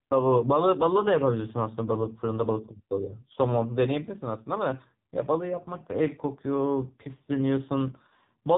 Bravo. Balı, balı da yapabilirsin aslında balık fırında balık balığı. Somon deneyebilirsin aslında ama ya balığı yapmak da ev kokuyor, pisleniyorsun. Balığı